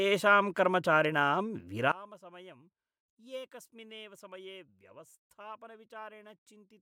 सर्वेषां कर्मचारिणां विरामसमयम् एकस्मिन्नेव समये व्यवस्थापनविचारेण